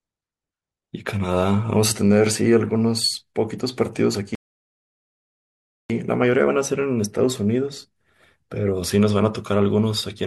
y Canadá. Vamos a tener, sí, algunos poquitos partidos aquí. La mayoría van a ser en Estados Unidos, pero sí nos van a tocar algunos aquí